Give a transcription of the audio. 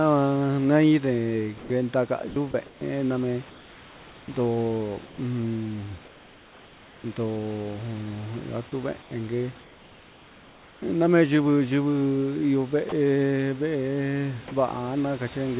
ihá ñaiden, ngue ya kanru men ndame'e ho ujun do'o atuvengue name yungu yungu ihó vee vee, va'a nakachenngue